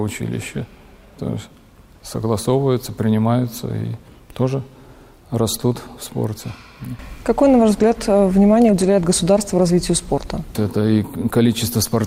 училища. То есть согласовываются, принимаются и тоже растут в спорте. Какое, на ваш взгляд, э, внимание уделяет государство развитию спорта? Это и количество